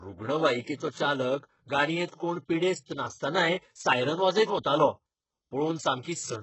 रुग्णवाहिकेचो चालक गाडयेंत कोण पिडेस्त नासतनाय सायरन वाजयत वतालो. पळोवन सामकी सणकली